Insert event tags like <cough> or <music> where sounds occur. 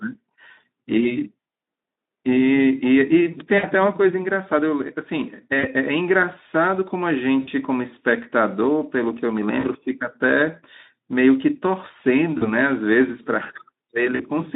né? E e, e, e tem até uma coisa engraçada, eu, le- assim, é, é- é engraçado como a gente, como espectador, pelo que eu me lembro, fica até meio que torcendo, né, às vezes, para <laughs> ele conseguir